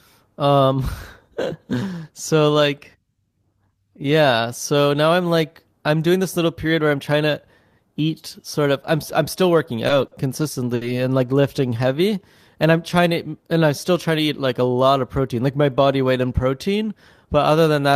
Um, so like, Yeah, so now I'm like I'm doing this little period where I'm trying to eat sort of I'm I'm still working out consistently and like lifting heavy and I'm trying to and I'm still trying to eat like a lot of protein, like my body weight in protein, but other than that